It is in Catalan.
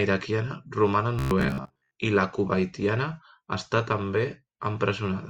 iraquiana roman a Noruega i la kuwaitiana està també empresonada.